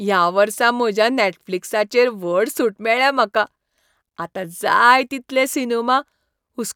ह्या वर्सा म्हज्या नेटफ्लिक्साचेर व्हड सूट मेळ्ळ्या म्हाका. आतां जाय तितले सिनेमा हुसको